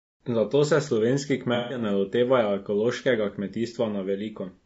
Zato se slovenski kmetje ne lotevajo ekološkega kmetijstva na veliko.